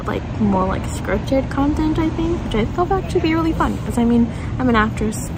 like more like scripted content I think which I thought that should be really fun because I mean I'm an actress